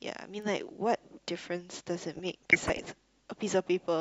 ya I mean like what difference does it make besides a piece of paper